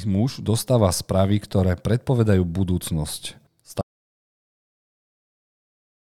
muž dostáva správy, ktoré predpovedajú budúcnosť stačilo